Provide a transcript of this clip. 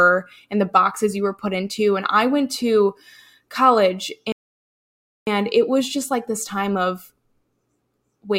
were, and the boxes you were put into. And I went to college and it was just like this time of wait,